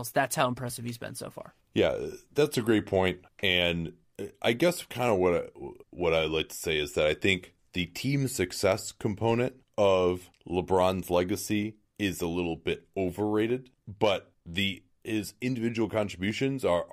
That's how impressive he's been so far. Yeah, that's a great point, and I guess kind of what I, what I like to say is that I think the team success component of LeBron's legacy is a little bit overrated, but the his individual contributions are